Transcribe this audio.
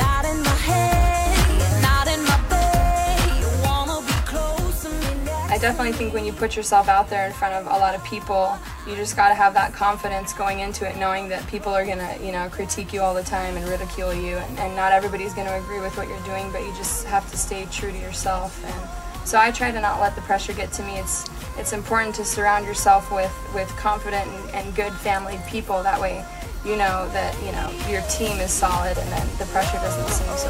I definitely think when you put yourself out there in front of a lot of people, you just got to have that confidence going into it, knowing that people are going to, you know, critique you all the time and ridicule you, and, and not everybody's going to agree with what you're doing, but you just have to stay true to yourself. And so I try to not let the pressure get to me. It's it's important to surround yourself with with confident and, and good family people. That way, you know that you know your team is solid, and then the pressure doesn't seem so